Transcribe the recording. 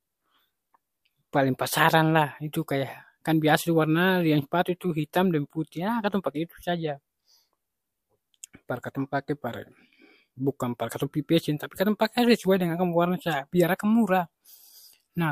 paleng pasaran lah. Itu kaya, kan biasa tu warna yang spatu tu hitam deng putih. Ha katong pake itu saja. Par katong pake par bukang par katong pi pesyen, tapi katong pake sesuai deng akang pung warna sa. Biar akang murah. Nah